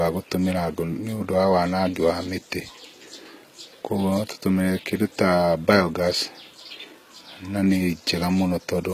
ha gũtũmĩra ngũ nĩũndũ wa wanangi wa mĩtĩ. Kuoguo no tũtũmĩre kĩndũ ta biogas, na nĩ njega mũno tondũ